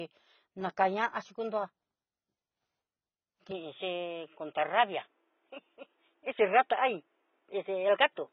nakañaxhí kundoá kinxhi contra rabia ese rata se el gato